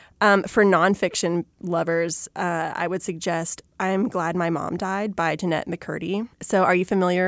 Um, for nonfiction lovers, uh, I would suggest I'm Glad My Mom Died by Jennette McCurdy. So, are you familiar